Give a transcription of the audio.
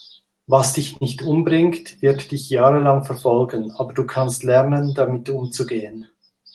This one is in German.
Was dich nicht umbringt, wird dich jahrelang verfolgen, aber du kannst lernen, damit umzugehen.